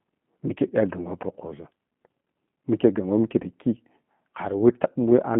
mikhe ɓiya ghan we pokhuzun, mikhe ghan woh mikhe ta khi khari weh tab weh an